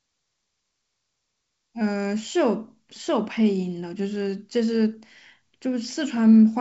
呃，是有是有配音的，就是这是就是四川